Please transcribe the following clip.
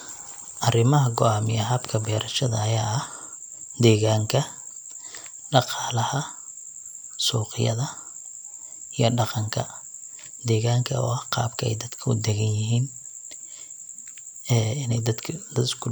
Arimaha goamiya habka berashada aya ah:deeganka, dhaqaalaha, suqyada iyo dhaqanka. Deeganka oo ah qabka ay dadka udegan yihin ee inay dadka dad